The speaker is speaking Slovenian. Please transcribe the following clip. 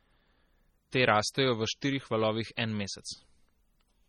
Te rastejo v štirih valovih en mesec.